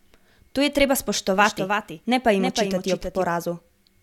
To je treba spoštovati, ne pa jim očitati ob porazu.